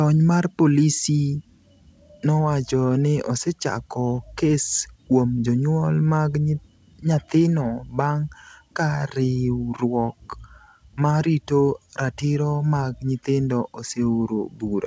Jalony mar polisi nowacho ni osechako kes kuom jonyuol mag nyathino bang’ ka riwruok ma rito ratiro mag nyithindo oseoro bura.